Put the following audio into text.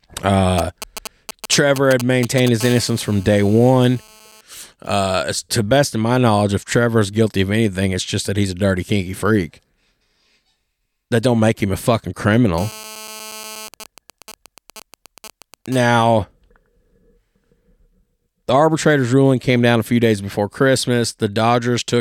Uh, Trevor had maintained his innocence from day one. Uh, to best of my knowledge, if Trevor's guilty of anything, it's just that he's a dirty kinky freak. That don't make him a fucking criminal. Now, the arbitrator's ruling came down a few days before Christmas. The Dodgers took